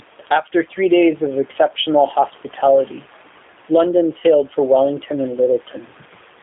After three days of exceptional hospitality, "London" sailed for Wellington and Lyttleton.